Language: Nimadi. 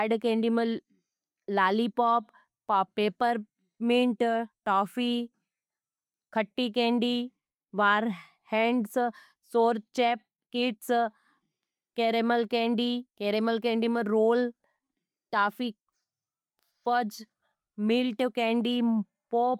केंडी में lollipop, paper mint, toffee, खटी candy, वार हैंडस, सोर्चेप, किटस, केरेमल केंडी, केरेमल केंडी में रोल, टाफी, फज, मिल्ट केंडी, पोप।